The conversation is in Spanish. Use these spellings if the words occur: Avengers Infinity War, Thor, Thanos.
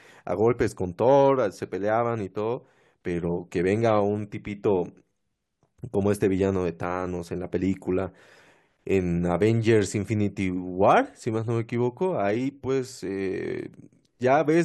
a golpes con Thor, a- se peleaban y todo, pero que venga un tipito como este villano de Thanos en la película en Avengers Infinity War, si más no me equivoco. Ahí pues eh, ya ves